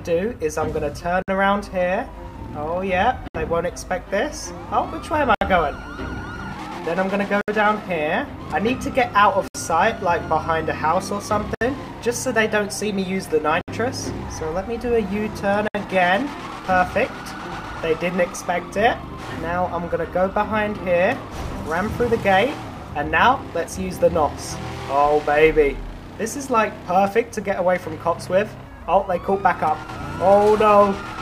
do is I'm gonna turn around here. Oh yeah, they won't expect this. Oh, which way am I going? Then I'm gonna go down here. I need to get out of sight, like behind a house or something, just so they don't see me use the nitrous. So let me do a U-turn again. Perfect. They didn't expect it. Now I'm going to go behind here, ram through the gate, and now let's use the NOS. Oh, baby. This is like perfect to get away from cops with. Oh, they caught back up. Oh, no.